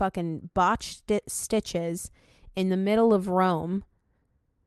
fucking botched stitches in the middle of Rome.